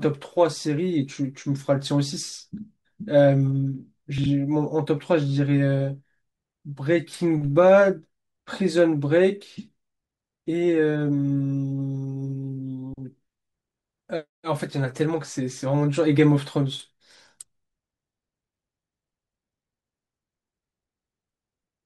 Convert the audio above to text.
top 3 séries et tu, tu me feras le tien aussi. Euh, j'ai- mon- en top 3 je dirais euh, Breaking Bad, Prison Break et. euh, euh, en fait, il y en a tellement que c'est c'est vraiment dur. Et Game of Thrones.